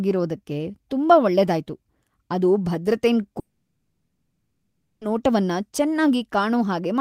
ಆಗಿರೋದಕ್ಕೆ ತುಂಬಾ ಒಳ್ಳೆದಾಯ್ತು, ಅದು ಭದ್ರತೆನ್ ನೋಟವನ್ನು ಚೆನ್ನಾಗಿ ಕಾಣು ಹಾಗೆ